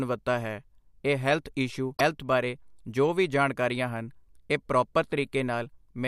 ਗੁਣਵੱਤਾ ਹੈ, ਇਹ ਹੈਲਥ ਇਸ਼ੂ ਹੈਲਥ ਬਾਰੇ, ਜੋ ਵੀ ਜਾਣਕਾਰੀਆਂ ਹਨ, ਇਹ ਪਰੌਪਰ ਤਰੀਕੇ ਨਾਲ਼